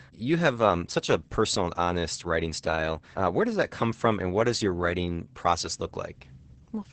You have um, such a personal, honest writing style. Uh, where does that come from, and what does your writing process look like? Well,